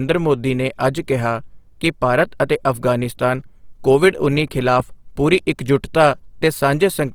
ਮੋਦੀ ਨੇ ਅੱਜ ਕਿਹਾ ਕਿ ਭਾਰਤ ਅਤੇ ਅਫ਼ਗ਼ਾਨਿਸਤਾਨ ਕੋਵਿਡ ਉੱਨੀ ਖ਼ਿਲਾਫ਼ ਪੂਰੀ ਇੱਕਜੁਟਤਾ ਤੇ ਸਾਂਝੇ